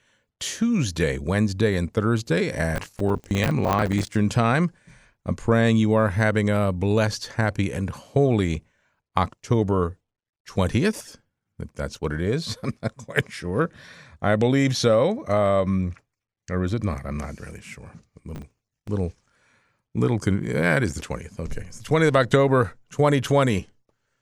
Tuesday, Wednesday, and Thursday at 4 p.m. live Eastern Time. I'm praying you are having a blessed, happy, and holy October 20th, if that's what it is. I'm not quite sure. I believe so. Um, or is it not? I'm not really sure little, little. Con- that is the twentieth. Okay, it's the twentieth of October, twenty twenty.